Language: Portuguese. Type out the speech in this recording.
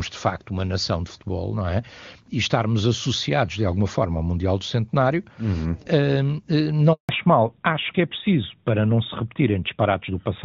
de facto uma nação de futebol, não é? E estarmos associados de alguma forma ao Mundial do Centenário, uhum. uh, não acho mal. Acho que é preciso para não se repetirem disparates do passado,